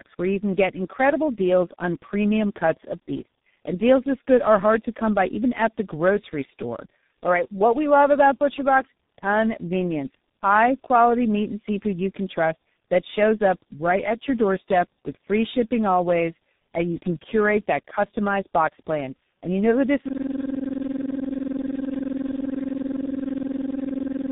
where you can get incredible deals on premium cuts of beef. And deals this good are hard to come by even at the grocery store. All right, what we love about ButcherBox convenience. High quality meat and seafood you can trust that shows up right at your doorstep with free shipping always and you can curate that customized box plan. And you know who this is